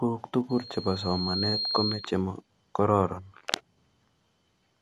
tukuk tugul che bo somanet komechee mo kororon